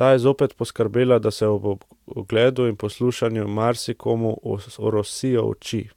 Ta je zopet poskrbela, da se ob ogledu in poslušanju, marsikomu orosijo oči.